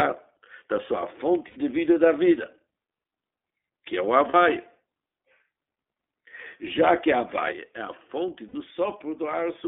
da sua fonte de vida da vida, que é o Havaia. Já que a Havaia é a fonte do sopro do ar